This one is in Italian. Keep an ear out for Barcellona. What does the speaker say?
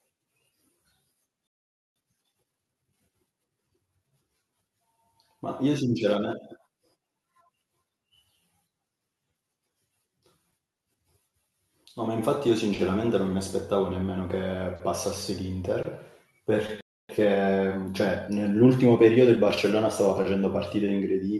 Ma io sinceramente... No, ma infatti io sinceramente non mi aspettavo nemmeno che passasse l'Inter, perché cioè, nell'ultimo periodo il Barcellona stava facendo partite incredibili,